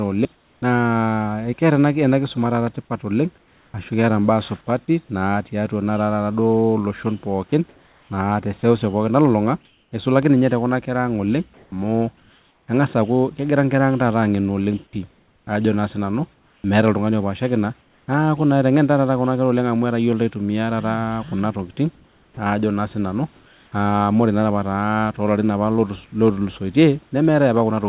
Eeta ena kisuma tipat oleng te seuseu nalulunga eisulaki te kuna kera ang pii. Etayiolito aitumia kuna tokitin. Ore apa too larin ootulusoitie naa